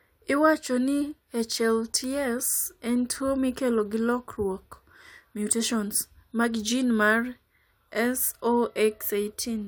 Iwacho ni HLTS en tuwo mikelo gi lokruok (mutations) mag gene mar SOX18.